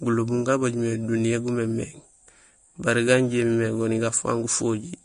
Golobum gabaaj mé duniya gumémééŋ baré ganjé imimé goniyee gafang gufojiir.